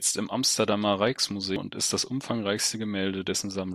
jetzt im Amsterdamer Rijksmuseum und ist das umfangreichste Gemälde dessen Sammlung.